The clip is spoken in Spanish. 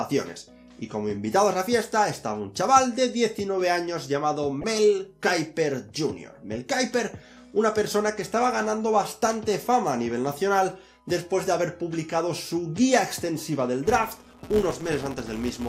instalaciones, y como invitado a la fiesta estaba un chaval de 19 años llamado Mel Kuiper Jr. Mel Kuiper, una persona que estaba ganando bastante fama a nivel nacional después de haber publicado su guía extensiva del draft unos meses antes del mismo